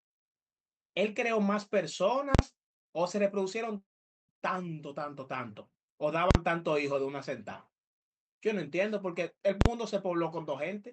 él creó más personas o se reproducieron tanto, tanto, tanto, o daban tanto hijo de una sentada. Yo no entiendo porque el mundo se pobló con dos gente,